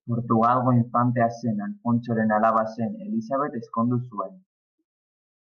Portugalgo infantea zen Alfontsoren alaba zen Elisabet ezkondu zuen.